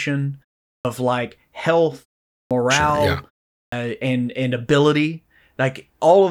of like health, morale, sure, yeah. uh, and and ability. Like all of